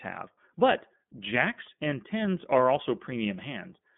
have, but jacks and tens are also premium hands.